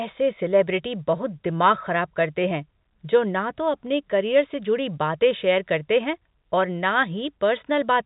ऐसे सेलिब्रिटी बहुत दिमाग खराब करते हैं जो ना तो अपने करियर से जुड़ी बातें शेयर करते हैं और ना ही पर्सनल